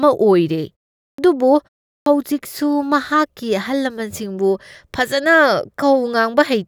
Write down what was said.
ꯑꯣꯏꯔꯦ, ꯑꯗꯨꯕꯨ ꯍꯧꯖꯤꯛꯁꯨ ꯃꯍꯥꯛꯀꯤ ꯑꯍꯜꯂꯃꯟꯁꯤꯡꯕꯨ ꯐꯖꯅ ꯀꯧ ꯉꯥꯡꯕ ꯍꯩꯇ꯭ꯔꯤ꯫